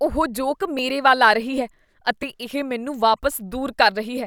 ਉਹ ਜੋਕ ਮੇਰੇ ਵੱਲ ਆ ਰਹੀ ਹੈ ਅਤੇ ਇਹ ਮੈਨੂੰ ਵਾਪਸ ਦੂਰ ਕਰ ਰਹੀ ਹੈ।